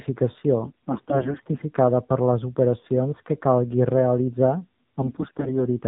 codificació està justificada per les operacions que calgui realitzar amb posterioritat.